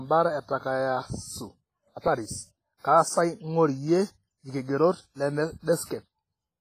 embaata eTakayasu arteritis, kaasai ing'orie ilkigerot leMedscape.